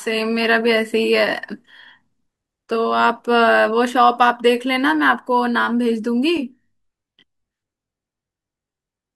same मेरा भी ऐसे ही है तो आप अ, वो शॉप आप देख लेना मैं आपको नाम भेज दूंगी